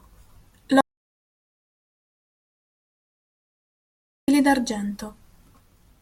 L'opera fili d'argento.